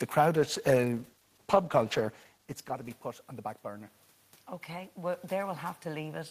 the crowded uh, pub culture, it's got to be put on the back burner. Okay, well, there we'll have to leave it. My